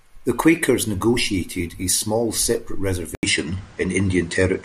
The Quakers negotiated a small separate reservation in Indian Territory.